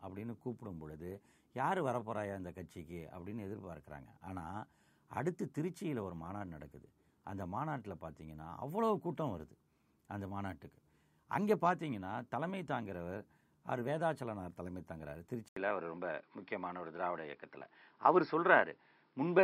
அப்படின்னு கூப்பிடும் பொழுது யார் வரப்போகிறாயா இந்த கட்சிக்கு அப்படின்னு எதிர்பார்க்குறாங்க ஆனால் அடுத்து திருச்சியில் ஒரு மாநாடு நடக்குது அந்த மாநாட்டில் பார்த்தீங்கன்னா அவ்வளோ கூட்டம் வருது அந்த மாநாட்டுக்கு அங்கே பார்த்தீங்கன்னா தலைமை தாங்கிறவர் அவர் வேதாச்சலனார் தலைமை தாங்கிறார் திருச்சியில் அவர் ரொம்ப முக்கியமான ஒரு திராவிட இயக்கத்தில் அவர் சொல்கிறாரு